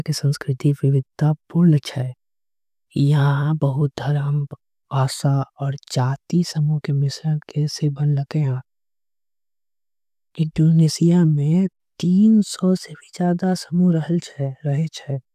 के संस्कृति बहुत विविध छे। ईहा जाति धर्म आऊ भाषा के मिश्रण छे। इंडोनेशिया में तीन सौ से भी जादा समूह। रहल छे